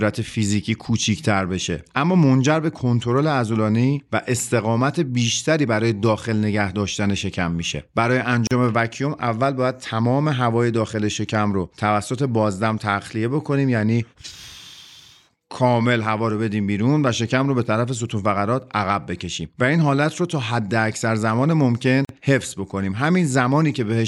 صورت فیزیکی کوچیکتر بشه اما منجر به کنترل عضلانی و استقامت بیشتری برای داخل نگه داشتن شکم میشه برای انجام وکیوم اول باید تمام هوای داخل شکم رو توسط بازدم تخلیه بکنیم یعنی کامل هوا رو بدیم بیرون و شکم رو به طرف ستون فقرات عقب بکشیم و این حالت رو تا حد اکثر زمان ممکن حفظ بکنیم همین زمانی که بهش